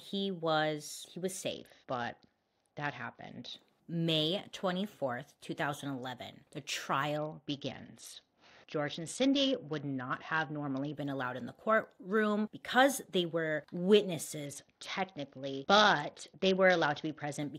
he was he was safe, but that happened. May 24th, 2011. The trial begins. George and Cindy would not have normally been allowed in the courtroom because they were witnesses, technically, but they were allowed to be present